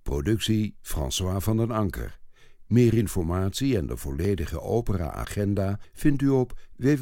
productie François van den Anker. Meer informatie en de volledige opera-agenda vindt u op